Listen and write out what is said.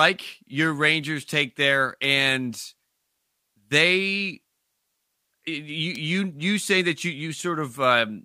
like your Rangers take there, and they you you you say that you you sort of um,